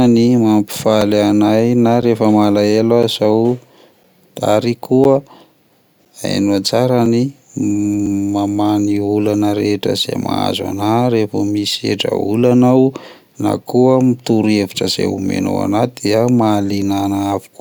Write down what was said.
ny mampifaly anahy na rehefa malaelo aza aho, ary koa hainao tsara ny mamaha ny olana rehetra izay mahazo anahy revo misendra olana aho, na koa amin'ny torohevitra izay omenao anahy dia mahalina anahy avokoa.